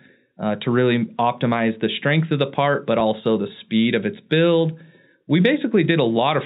uh, to really optimize the strength of the part, but also the speed of its build. We basically did a lot of